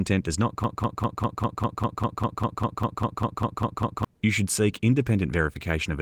content does not You should seek independent verification of